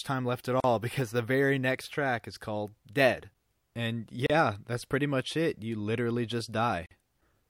time left at all because the very next track is called Dead. And yeah, that's pretty much it. You literally just die.